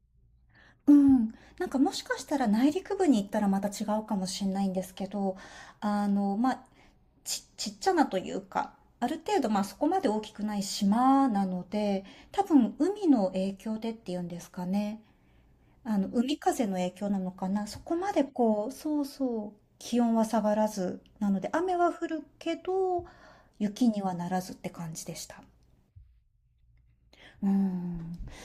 うん、なんかもしかしたら内陸部に行ったらまた違うかもしれないんですけど、あの、まあ、ちちっちゃなというか、ある程度、まあ、そこまで大きくない島なので、多分海の影響でっていうんですかね。あの、海風の影響なのかな。そこまでこうそうそう、気温は下がらず、なので雨は降るけど、雪にはならずって感じでした。うーん、